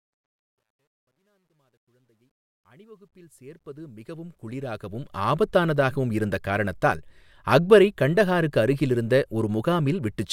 மலைகள் வழியாக பதினான்கு மாத குழந்தையை அணிவகுப்பில் சேர்ப்பது மிகவும் குளிராகவும் ஆபத்தானதாகவும் இருந்த காரணத்தால் அக்பரைக் கண்டஹாருக்கு அருகில் இருந்த ஒரு முகாமில் விட்டுச்